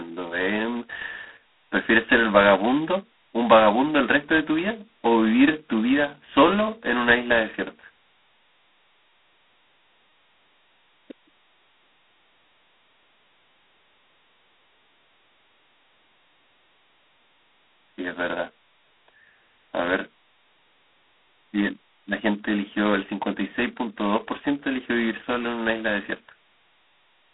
viendo, em, ¿Prefieres ser el vagabundo, un vagabundo el resto de tu vida, o vivir tu vida solo en una isla desierta? Sí, es verdad. A ver, bien. La gente eligió, el cincuenta y seis coma dos por ciento eligió vivir solo en una isla desierta.